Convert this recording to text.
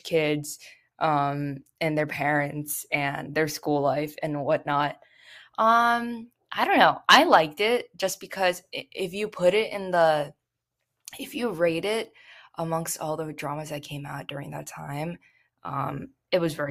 kids um, and their parents and their school life and whatnot. Um, I don't know. I liked it just because if you put it in the, if you rate it amongst all the dramas that came out during that time, um, it was very